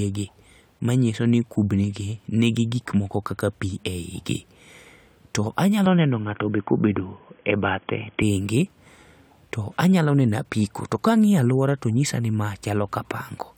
wiyegi manyiso ni kubnigi ni gi ik moko eigi kaka pi eigi. To anyalo neno ng'ato be ka obedo e bathe tenge to anyalo neno apiko to ka ang'iyo aluora to nyisa ni ma chalo kapango.